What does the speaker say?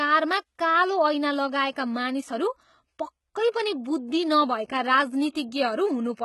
कारमा कालो ऐना लगाएका मानिसहरू पक्कै पनि बुद्धि नभएका राजनीतिज्ञहरू हुनुपर्छ।